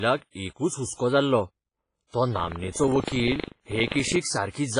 एकूच हुस्को जाल्लो, तो नामनेचो वकील हे केशीक सारकी